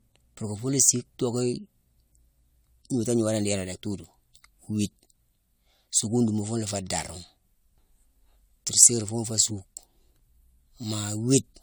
Purké fune sik tooké gnootone gnoodone déénowu deck tuudu, wiide; suckuduma funa fé ndarma; triséru fune fé suuckma. Maa wiide,